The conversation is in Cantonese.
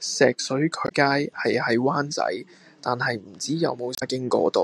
石水渠街係喺灣仔，但係唔知有冇經嗰